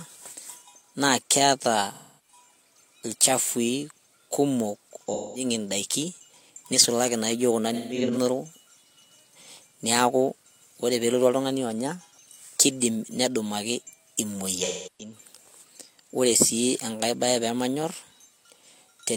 naa keeta ilchafui kumok indaiki nisulaki naijo kuna nimikenoro niaku ore pelotu oltung'ani onya kidim nedumaki imoyiaritin ore sii enkae baye pemanyorr